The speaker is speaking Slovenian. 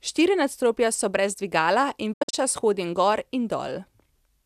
Štiri nadstropja so brez dvigala in ves čas hodim gor in dol.